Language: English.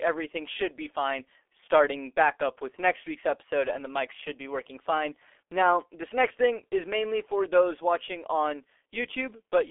everything should be fine starting back up with next week's episode and the mics should be working fine. Now, this next thing is mainly for those watching on YouTube, but